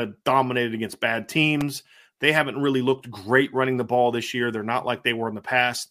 of dominated against bad teams. They haven't really looked great running the ball this year. They're not like they were in the past.